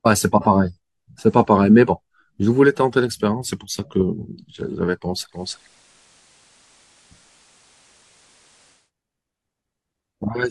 Ouais, c'est pas pareil. C'est pas pareil, mais bon, je voulais tenter l'expérience, c'est pour ça que j'avais pensé. Ouais,